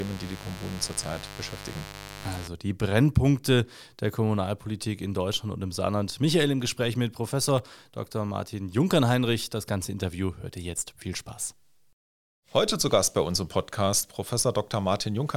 Themen, die die Kommunen zurzeit beschäftigen. Also die Brennpunkte der Kommunalpolitik in Deutschland und im Saarland. Michael im Gespräch mit Professor Dr. Martin Junkern-Heinrich. Das ganze Interview hört ihr jetzt. Viel Spaß. Heute zu Gast bei unserem Podcast Professor Dr. Martin